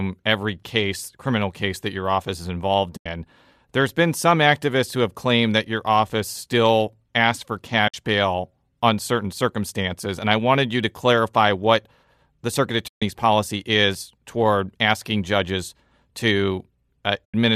every case, criminal case that your office is involved in. There's been some activists who have claimed that your office still asks for cash bail on certain circumstances, and I wanted you to clarify what the circuit attorney's policy is toward asking judges to uh, administer